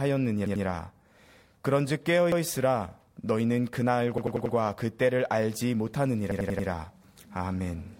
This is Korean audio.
하였느니라. 그런즉 깨어 있으라 너희는 그날과 그때를 알지 못하느니라. 아멘.